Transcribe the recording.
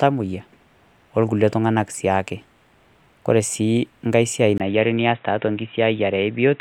ltamoya oo lkulie tunganak siake kore sii nghai siai nayari nias taatua nkisiayare e biotisho